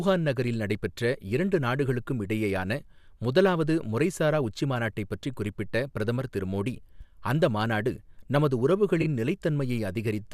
Wuhan நகரில் நடைபெற்ற இரண்டு நாடுகளுக்கும் இடையேயான முதலாவது முறைசாரா உச்சிமாநாட்டைப் பற்றிக் குறிப்பிட்ட பிரதமர் திரு மோடி, அந்த மாநாடு, நமது உறவுகளின் நிலைத்தன்மையை அதிகரித்து,